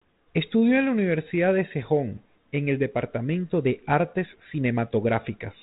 Estudió en la Universidad de Sejong en el departamento de artes cinematográficas.